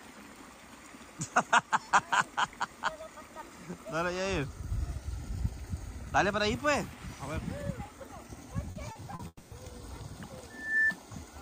Dale, ahí. Dale para ahí, pues. A ver.